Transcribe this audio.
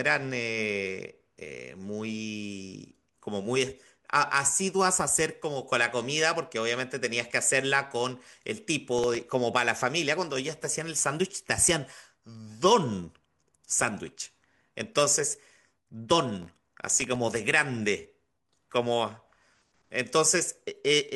eran eh, eh, muy, como muy a- asiduas a hacer como con la comida, porque obviamente tenías que hacerla con el tipo, de- como para la familia, cuando ellas te hacían el sándwich, te hacían don sándwich. Entonces, Don, así como de grande. Como, entonces, eh, eh,